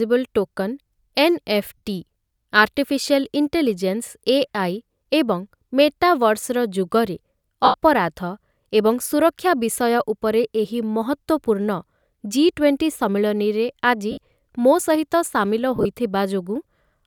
Token NFT, artificial intelligence AI. ଏବଂ ମେଟାଭର୍ସର ଯୁଗରେ ଅପରାଧ ଏବଂ ସୁରକ୍ଷା ବିଷୟ ଉପରେ ଏହି ମହତ୍ତ୍ୱପୂର୍ଣ୍ଣ ଜି ଟ୍ୱେଣ୍ଟି ସମ୍ମିଳନୀରେ, ଆଜି ମୋ' ସହିତ ସାମିଲ ହୋଇଥିବା ଯୋଗୁଁ